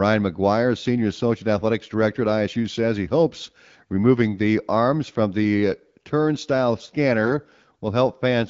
Ryan McGuire, Senior Associate Athletics Director at ISU, says he hopes removing the arms from the turnstile scanner will help fans